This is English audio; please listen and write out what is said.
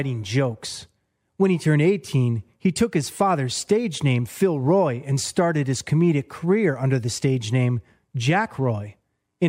writing jokes. When he turned 18, he took his father's stage name, Phil Roy, and started his comedic career under the stage name Jack Roy in